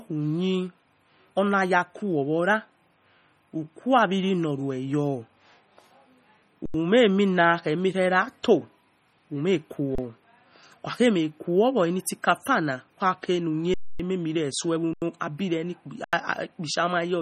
louchi olakuowora, ukha wici wokwe yo, umay mina khe eme rera to umaykho ukhaghe may kho aini isikafa na ukha kere ma